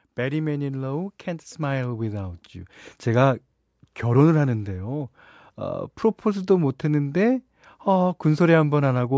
Very man i love, can't smile without you. 제가 결혼을 하는데요. 어, 프로포즈도 못했는데, 어, 군소리 한번 안 하고